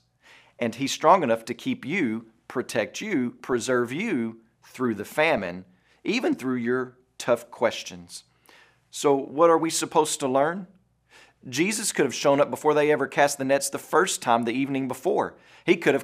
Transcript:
And he's strong enough to keep you, protect you, preserve you through the famine, even through your tough questions. So, what are we supposed to learn? Jesus could have shown up before they ever cast the nets the first time the evening before. He could have